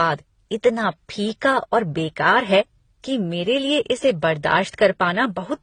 इतना फीका और बेकार है कि मेरे लिए इसे बर्दाश्त कर पाना बहुत